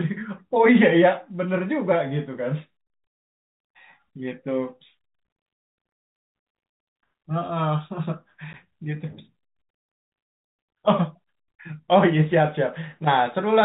jadi oh iya ya, bener juga gitu kan. Gitu. Heeh, gitu. Oh iya siap-siap. Nah, seru lah